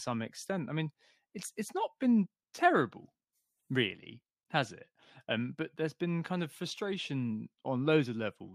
some extent. I mean, it's it's not been terrible really, has it? Um, but there's been kind of frustration on loads of levels.